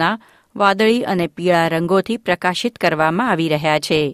વાદળી અને પીળા રંગોથી પ્રકાશિત કરવામાં આવી રહ્યા છે